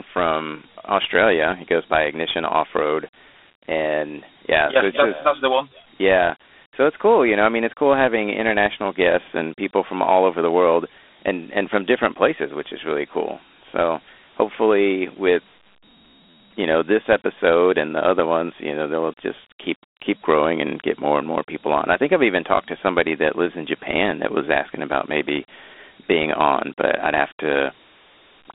from Australia. He goes by Ignition Off Road, and yeah, yes, so that's, just, that's the one. Yeah, so it's cool. You know, I mean, it's cool having international guests and people from all over the world and and from different places, which is really cool. So hopefully, with you know this episode and the other ones, you know, they'll just keep keep growing and get more and more people on. I think I've even talked to somebody that lives in Japan that was asking about maybe being on, but I'd have to